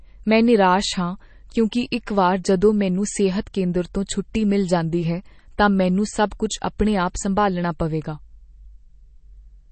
ਮੈਂ ਨਿਰਾਸ਼ ਹਾਂ ਕਿਉਂਕਿ ਇੱਕ ਵਾਰ ਜਦੋਂ ਮੈਨੂੰ ਸਿਹਤ ਕੇਂਦਰ ਤੋਂ ਛੁੱਟੀ ਮਿਲ ਜਾਂਦੀ ਹੈ ਤਾਂ ਮੈਨੂੰ ਸਭ ਕੁੱਝ ਆਪਣੇ ਆਪ ਸੰਭਾਲਣਾ ਪਵੇਗਾ।